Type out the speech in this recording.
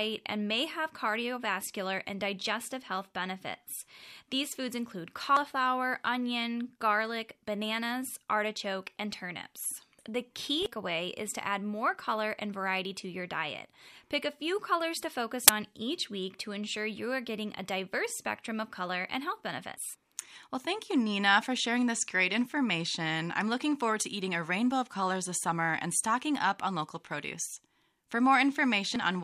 and may have cardiovascular and digestive health benefits. These foods include cauliflower, onion, garlic, bananas, artichoke, and turnips. The key takeaway is to add more color and variety to your diet. Pick a few colors to focus on each week to ensure you are getting a diverse spectrum of color and health benefits. Well, thank you, Nina, for sharing this great information. I'm looking forward to eating a rainbow of colors this summer and stocking up on local produce. For more information on